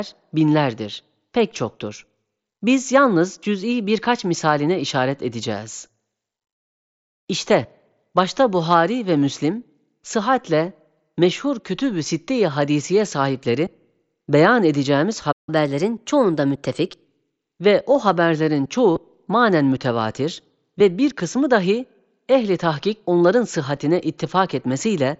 binlerdir, pek çoktur. Biz yalnız cüz'i birkaç misaline işaret edeceğiz. İşte başta Buhari ve Müslim sıhhatle meşhur kütüb-ü sitte-i hadisiye sahipleri beyan edeceğimiz haberlerin çoğunda müttefik ve o haberlerin çoğu manen mütevatir ve bir kısmı dahi ehli tahkik onların sıhhatine ittifak etmesiyle